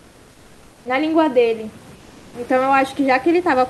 na língua dele. Então eu acho que já que ele estava com